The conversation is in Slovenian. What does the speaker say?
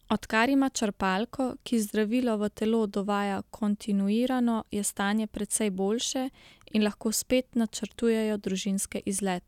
Odkar ima črpalko, ki zdravilo v telo dovaja kontinuirano, je stanje precej boljše in lahko spet načrtujejo družinske izlete.